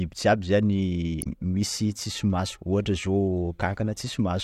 jiaby zany misy tsisy maso, ohatra zao kankana tsitsy maso,